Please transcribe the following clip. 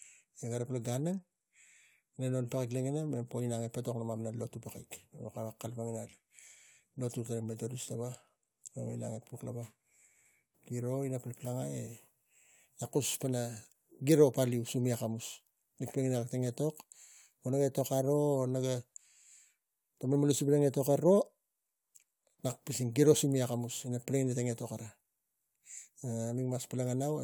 E gara pal gan ang ne lo non pokak po inang logina mem etok pana mamana lotu pakik, rig veko kalapang pana tang lotu methodist lava. Giro, ina palpalangai nak kus pana giro paliu sumi na mi mik palangani kak etok. Naketok aro wo gavek. Tang malmalasup ina etok ga sinuk aro, gro sumi akamus. Mik ma palangan au